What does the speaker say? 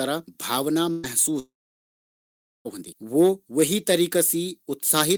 तरह भावमा महसूस होंदी, वू वे ही तरीका सी उत्साहित